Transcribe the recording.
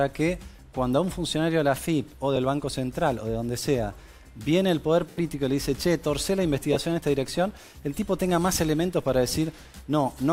que cuando a un funcionario de la FIP o del Banco Central o de donde sea, viene el poder político y le dice, che, torce la investigación en esta dirección, el tipo tenga más elementos para decir, no, no